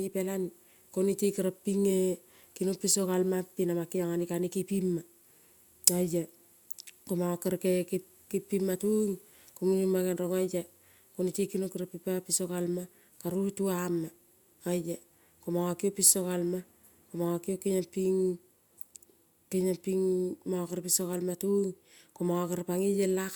nanepelane ko nete keriong pinge kinong pisogalmampe namang kengiong ngane kane kapima. Oia komongo kere kempima tongi, ko munge ngema rong oia, konete kinong keniong ping poi piso galma karu tuang, oia komongo kingong keniong ping mogo kere pingso galma tongi ko mongo kere pangoi elea